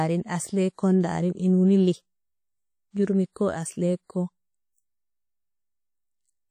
darin, aslikon darin, inounili joromiko, asliko,